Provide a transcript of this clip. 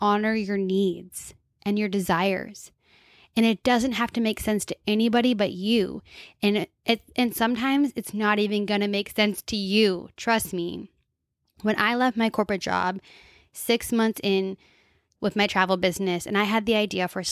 honor your needs and your desires. And it doesn't have to make sense to anybody but you. And it, it and sometimes it's not even going to make sense to you. Trust me. When I left my corporate job, 6 months in with my travel business and I had the idea for